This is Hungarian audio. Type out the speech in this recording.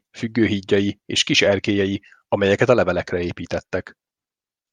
függőhídjai és kis erkélyei, amelyeket a levelekre építettek.